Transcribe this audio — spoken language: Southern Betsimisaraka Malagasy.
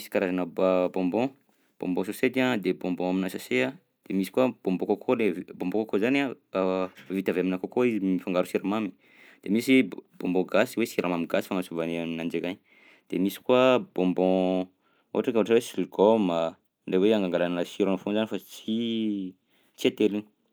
karazana b- bonbon: bonbon sôsety a de bonbon aminà sase a, de misy koa bonbon coco le vi- bonbon coco zany a vita avy aminà coco izy mifangaro siramamy, de misy bo- bonbon gasy hoe siramamy gasy fagnantsovanay ananjy akagny, de misy koa bobon ohatra ka ohatra hoe siligaoma lay hoe agnangalana sirony foa zany fa tsy tsy atelina.